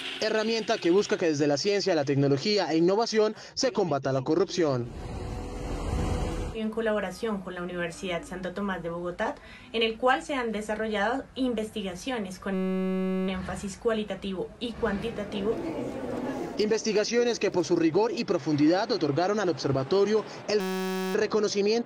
Herramienta que busca que desde la ciencia, la tecnología e innovación se combata la corrupción. En colaboración con la Universidad Santo Tomás de Bogotá, en el cual se han desarrollado investigaciones con énfasis cualitativo y cuantitativo Investigaciones que por su rigor y profundidad otorgaron al observatorio el reconocimiento